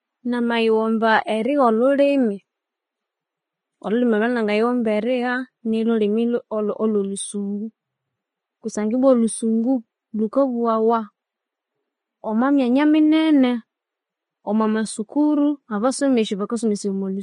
Namaghighomba eryigha olhulhimi olhwangaghighomba eryigha nilhulhimi olwo olhwo olhusungu kusangwa ibwa olhusungu lhukabughawa omwa myanya minene, mwa masukuru abasomesha bakasomesaya